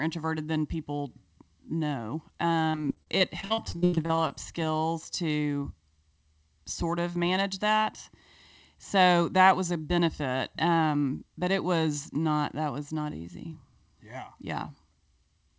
introverted than people know, um, it helped me develop skills to sort of manage that. So that was a benefit. Um, but it was not, that was not easy. Yeah. Yeah.